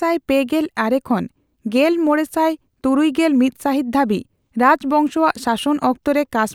ᱥᱟᱭ ᱯᱮᱜᱮᱞ ᱟᱨᱮ ᱠᱷᱚᱱ ᱜᱮᱞ ᱢᱚᱲᱮᱥᱟᱭ ᱛᱩᱨᱭᱜᱮᱞ ᱢᱤᱛᱥᱟᱹᱦᱤᱛ ᱫᱷᱟᱹᱵᱤᱡ ᱨᱟᱡᱽᱵᱚᱝᱥᱚᱣᱟᱜ ᱥᱟᱥᱚᱱ ᱚᱠᱛᱚᱨᱮ ᱠᱟᱥᱢᱤᱨ